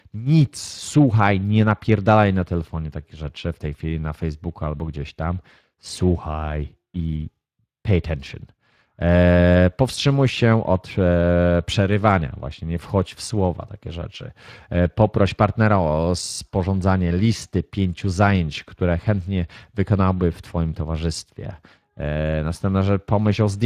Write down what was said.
Nic. Słuchaj, nie napierdalaj na telefonie takie rzeczy w tej chwili na Facebooku albo gdzieś tam. Słuchaj i pay attention. E, powstrzymuj się od e, przerywania, właśnie nie wchodź w słowa, takie rzeczy. E, poproś partnera o sporządzanie listy pięciu zajęć, które chętnie wykonałby w Twoim towarzystwie. Następna rzecz, pomyśl o